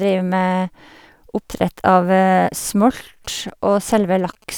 driver med oppdrett av smolt og selve